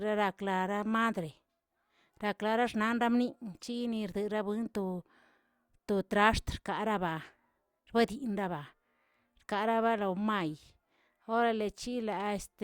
klara madre, raklara xnandami chirniderabuin to- to traxt xkaraba roedin raba xkaraba lao may, orale chila